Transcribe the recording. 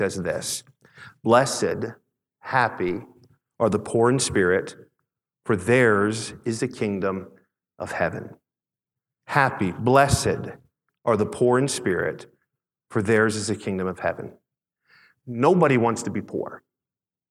says this Blessed, happy are the poor in spirit, for theirs is the kingdom of heaven. Happy, blessed are the poor in spirit, for theirs is the kingdom of heaven. Nobody wants to be poor.